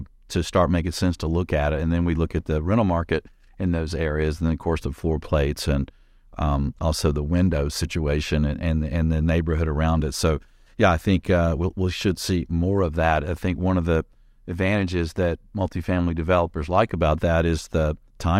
to start making sense to look at it. And then we look at the rental market in those areas, and then of course the floor plates and um, also the window situation and, and and the neighborhood around it. So yeah, I think uh, we'll, we should see more of that. I think one of the advantages that multifamily developers like about that is the time